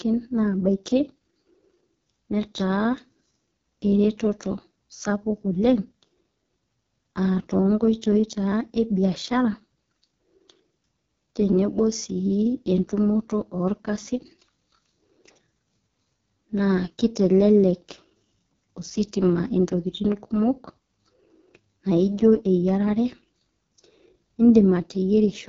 naabaiku netaa eretoto sapuk oleng aatoonkoitoi taa ebiashara tenebo sii entumoto oorakasin naa kitelele ositima ntokitin kumok. naijo eyiaretr. idim ateyierishoro